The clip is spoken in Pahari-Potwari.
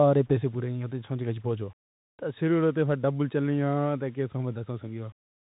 پیسے پورے ہوݨ چکے پہنچو تو صرف ڈبل چلݨی آں تے کیسا میں سنگیا۔